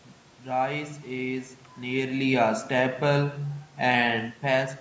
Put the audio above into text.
Rice is nearly a staple, and pasta